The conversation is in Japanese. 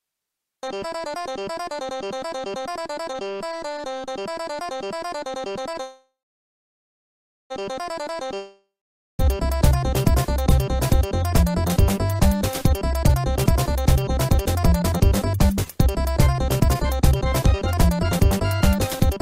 Thank you.